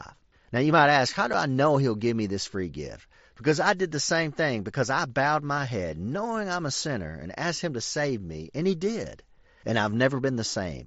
Now, you might ask, how do I know he'll give me this free gift? Because I did the same thing because I bowed my head knowing I'm a sinner and asked him to save me, and he did. And I've never been the same.